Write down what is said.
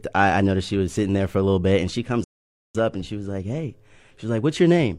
I, I noticed she was sitting there for a little bit, and she comes up and she was like, "Hey," she was like, "What's your name?"